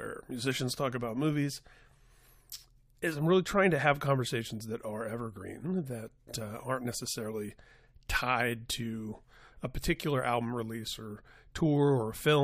where musicians talk about movies, is I'm really trying to have conversations that are evergreen, that uh, aren't necessarily tied to a particular album release or tour or film